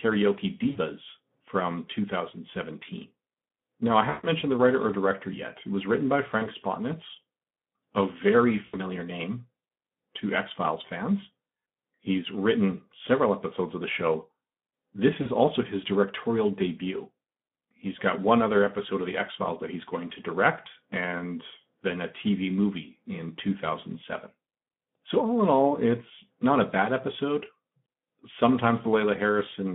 Karaoke Divas from 2017. Now, I haven't mentioned the writer or director yet. It was written by Frank Spotnitz, a very familiar name to X Files fans. He's written several episodes of the show. This is also his directorial debut. He's got one other episode of The X Files that he's going to direct, and then a TV movie in 2007. So all in all, it's not a bad episode. Sometimes the Layla Harrison